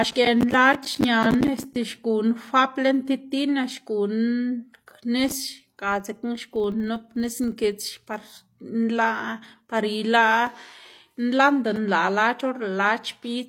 xgëná lac̲h̲ ñaná este xguná fap lën ti tina, xguna nis, ga dzekna xguná nup nis nkits par nlaꞌ, par ilaꞌ, nlanda nlaꞌ lac̲h̲ or lëꞌ lac̲h̲ xbidz